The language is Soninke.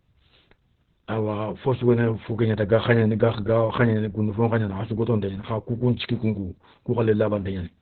awa fofo sou guéni fo ké gna ta ga khagnéné, goundoufo nkhagnana, a sou gotonté gnani kha, koukou nthiki nkounkou, kou khalé labanté gnani,